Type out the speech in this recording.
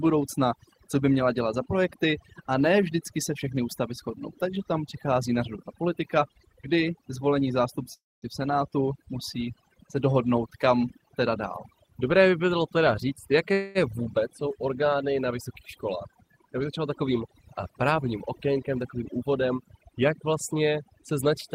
budoucna, co by měla dělat za projekty a ne vždycky se všechny ústavy shodnou. Takže tam přichází na řadu ta politika, kdy zvolení zástupci v Senátu musí se dohodnout, kam teda dál. Dobré by bylo teda říct, jaké vůbec jsou orgány na vysokých školách. Já bych začal takovým právním okénkem, takovým úvodem, jak vlastně se značí ta